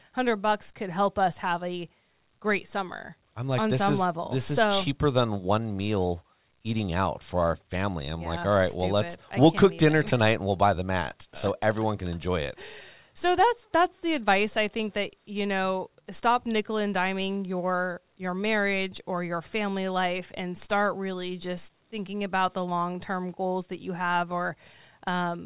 hundred bucks could help us have a great summer. I'm like, on this some is level. this is so, cheaper than one meal eating out for our family. I'm yeah, like, all right, stupid. well let's I we'll cook dinner it. tonight and we'll buy the mat so everyone can enjoy it. So that's that's the advice I think that you know stop nickel and diming your your marriage or your family life and start really just thinking about the long term goals that you have or um,